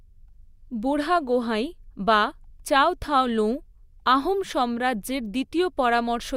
বুঢ়াগোহাঁই বা চাও থাও লৌঙ আহোম সাম্রাজ্যের দ্বিতীয় পরামর্শদাতা